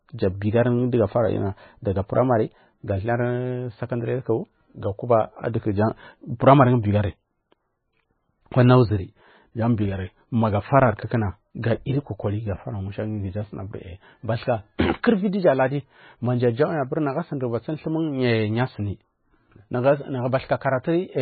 jan dugu afara da ga primary ziwa secondary ga kuba aduku primary jan bigu ari ko nursery jan biguari gatora kukuna ga mulai kokori bathika kul lvi duja aladi ja jauyi a buri nagu asuni rubu tsini thumu mun aiyi yu asimi nagu bathuka karatusini